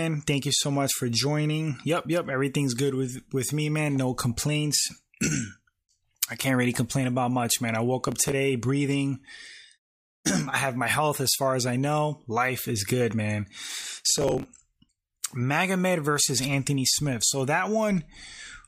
Thank you so much for joining. Yep, yep, everything's good with with me, man. No complaints. I can't really complain about much, man. I woke up today breathing. I have my health as far as I know. Life is good, man. So, Magomed versus Anthony Smith. So that one,